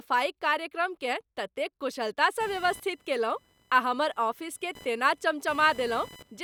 सफाइक कार्यक्रमकेँ ततेक कुशलता सँ व्यवस्थित कयलहुँ आ हमर ऑफिसकेँ तेना चमचमा देलहुँ